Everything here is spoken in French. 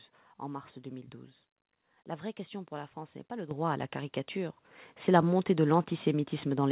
en mars 2012. La vraie question pour la France n'est pas le droit à la caricature, c'est la montée de l'antisémitisme dans les